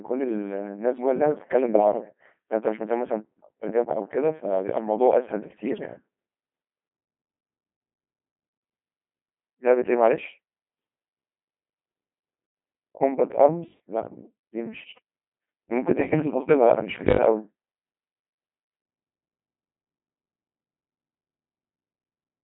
كل ال- الناس جوه اللعبه بتتكلم بالعربي فانت مش محتاج مثلا ترجمه او كده فبيبقى الموضوع اسهل بكتير يعني لعبه ايه معلش كومبات ارمز لا دي مش ممكن تحكي لي تفاصيلها انا مش فاكرها قوي